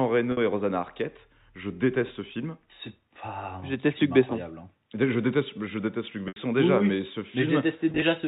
Reno et Rosanna Arquette. Je déteste ce film. C'est pas. Je déteste Luc Besson. Hein. Je déteste, je déteste Luc Besson déjà, mais ce film. Mais je détestais déjà ce